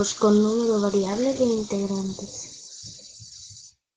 con número variable de integrantes.